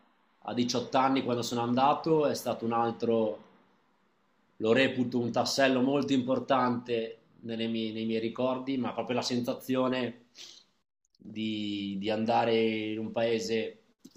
a 18 anni quando sono andato, è stato un altro, lo reputo un tassello molto importante nelle mie, nei miei ricordi, ma proprio la sensazione di, di andare in un paese,